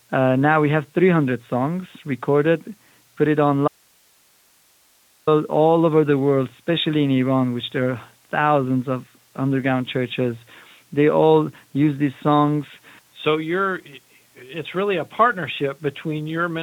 uh, now we have 300 songs recorded, put it online, people all over the world, especially in Iran, which there are thousands of underground churches. They all use these songs. So you're it's really a partnership between your